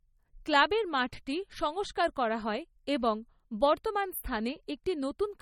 ক্লাবের মাঠটি সংস্কার করা হয় এবং বর্তমান স্থানে একটি নতুন